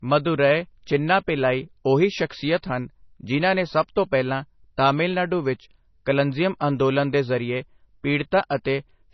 ਮਦੁਰੈ ਚਿੰਨਾ ਪਿੱਲਾਈ ਉਹੀ ਸ਼ਖਸੀਅਤ ਹਨ, ਜਿਨ੍ਹਾਂ ਨੇ ਸਭ ਤੋਂ ਪਹਿਲਾਂ ਤਮਿਲਨਾਡੂ ਵਿੱਚ ਕਲੰਜੀਅਮ ਅੰਦੋਲਨ ਦੇ ਜ਼ਰੀਏ ਪੀੜਤਾਂ ਅਤੇ